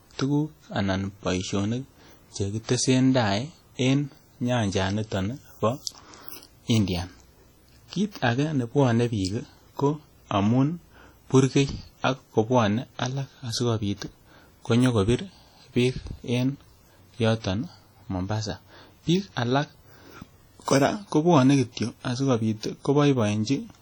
tuguk anan boisionik Che ki tesentai en nyanjanito bo Indian kit age neyoe kobwa bik ko amun burgei ak kobwanei alak asikobit konyikobir Beek en yoton Mombasa bik alak Kityo kobwone koboboenjin